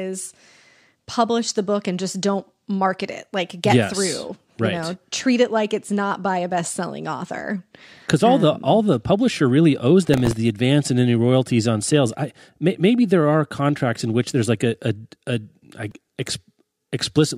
is publish the book and just don't market it. Like get yes, through, right. you know, treat it like it's not by a best-selling author. Because all the um, all the publisher really owes them is the advance and any royalties on sales. I may, maybe there are contracts in which there's like a a, a, a ex, explicitly